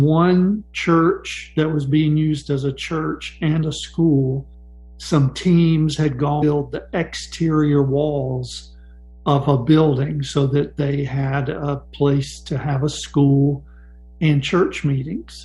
one church that was being used as a church and a school, some teams had gone build the exterior walls of a building so that they had a place to have a school and church meetings.